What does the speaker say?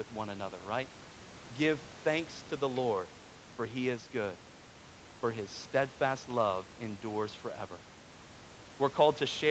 with one another, right? Give thanks to the Lord, for he is good, for his steadfast love endures forever. We're called to share